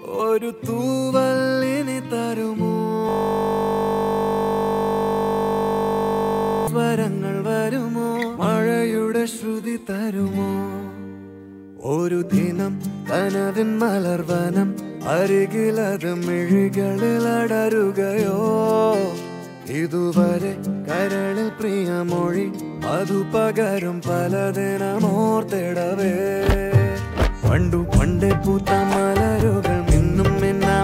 ഒരു തൂവല്ലിനി തരുമോ സ്വരങ്ങൾ വരുമോ മഴയുടെ ശ്രുതി തരുമോ ഒരു ദിനം കനവിൻ മലർവനം അരികിലത് മിഴികളിലടരുകയോ അടരുകയോ ഇതുവരെ കരളിൽ പ്രിയമൊഴി അതു പകരം പലതിനോർത്തിടവേ പണ്ടു പണ്ടേ പൂത്തമാ